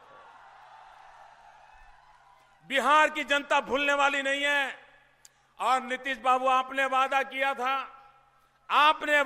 रखो बिहार की जनता भूलने वाली नहीं है और नीतीश बाबू आपने वादा किया था आपने